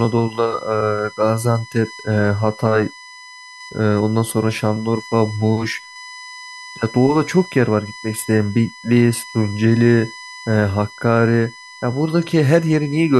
Anadolu'da e, Gaziantep, e, Hatay, e, ondan sonra Şanlıurfa, Muş. Ya doğuda çok yer var gitmek isteyen. Bitlis, Tunceli, e, Hakkari. Ya buradaki her yeri niye